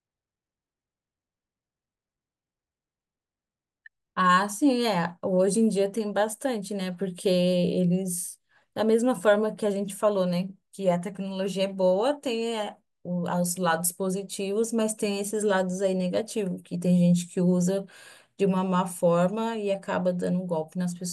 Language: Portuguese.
Ah, sim, é. Hoje em dia tem bastante, né? Porque eles, da mesma forma que a gente falou, né? Que a tecnologia é boa, tem é, o- os lados positivos, mas tem esses lados aí negativos, que tem gente que usa de uma má forma e acaba dando um golpe nas